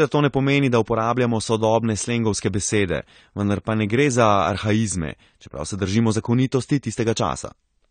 to ne pomeni, da uporabljamo sodobne slengovske besede, vendar pa ne gre za arhaizme, čeprav se držimo zakonitosti tistega časa.